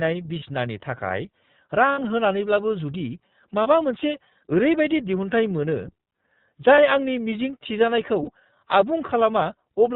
बिसनानि थाखाय रां होनानैब्लाबो जुदि माबा मोनसे ओरैबायदि दिहुनथाय मोनो, जाय आंनि मिजिं थिजानायखौ आबुं खालामा